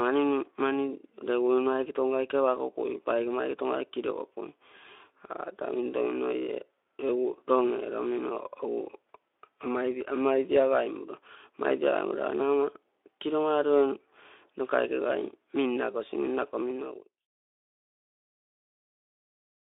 mani regui mu aike tounokaike apakokui. pagomma aike tounokaike kirokogui. An taa mintoginnoie egu wrong eromino egu ama ipiagaimuro. ama ipiagaimuro apomino aga ama kiromaro ee nokaikegai minnakosi, minnakomino egu siramui.